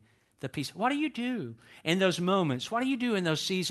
the peace. What do you do in those moments? What do you do in those seasons